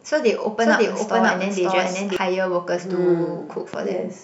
so they open up a store and then they just hire workers to cook for them